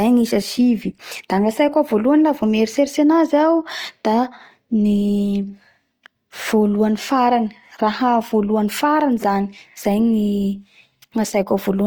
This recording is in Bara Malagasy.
gnisa sivy da gnatsaiko ao voalohany la vo mieritseritsy anazy iaho o da ny voalohany farany raha voalohany farany zany zay gny zay gny atsaiko ao voalohany